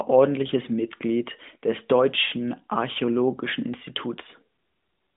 ordentliches Mitglied des Deutschen Archäologischen Instituts.